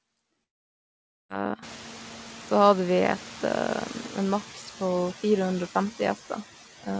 Så hadde vi et en maks på fire hundre og femti gjester